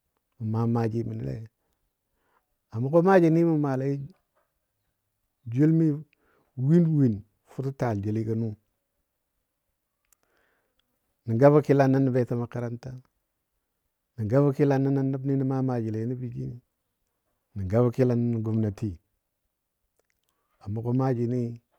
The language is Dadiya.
mə maa maaji məndile, a mʊgɔ maaji ni mə maalei joul mi win win fʊtətaal jeligɔ nʊ. Nə gabɔ kɨlan nənɔ betɔ makaranta nə gabə kɨlan nənɔ nəbni nə maa maajile nəbə jii, nə gabɔ kɨlan nəbə gomnati. A